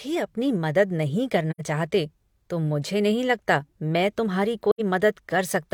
ही अपनी मदद नहीं करना चाहते, तो मुझे नहीं लगता मैं तुम्हारी मदद कर सकता